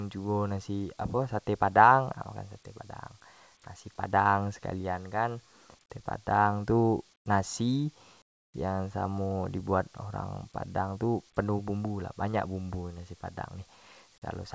nyo belum cubo sate padang ha makan sate padang, nasi padang sekalian kan, nasi padang tu nasi yang di buat samo orang padang tu penuh bumbu lah banyak bumbu kalau nasi padang tu, segalo